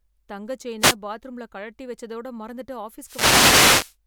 தங்க செயின பாத்ரூம்ல கழட்டி வெச்சதோட மறந்துட்டு ஆஃபிஸ்க்கு வந்துட்டனே.